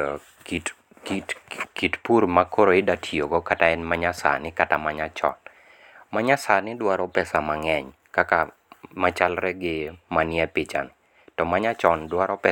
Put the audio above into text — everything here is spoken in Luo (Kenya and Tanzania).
kit pur ma koro idatiyogo kata en manyasani kata en manyachon, manyasani dwaro pesa mange'ny kaka machalre gi manie pichano to mnayachon dwaro